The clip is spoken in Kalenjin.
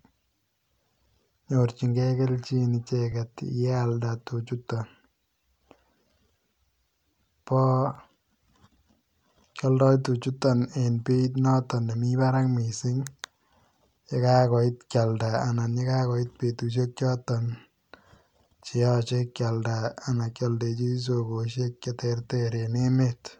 nyorchinge kelchin icheget yealda tuchuton bo. Kialdo tuchuton en beit noton nemi barak mising yekagoit kialda anan ye kagoit yoton che yoche kialda anan kialdechi sogosiek cheterter en emet.